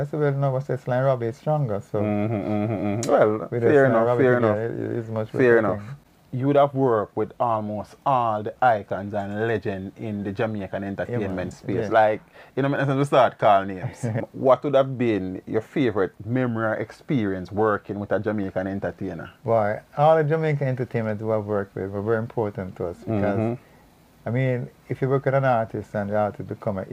well, no, but Cecil and Robbie is stronger. So, mm-hmm, mm-hmm. mm-hmm. well, fair enough, fair together, enough. It, it's much fair enough. You would have worked with almost all the icons and legend in the Jamaican entertainment yeah, space. Yeah. Like, you know, i we start calling names. what would have been your favorite memory experience working with a Jamaican entertainer? Why, all the Jamaican entertainers we have worked with were very important to us because. Mm-hmm I mean, if you work with an artist and the artist become a